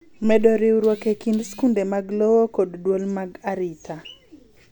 Medo riwruok e kind skunde mag lowo kod duol mag arita.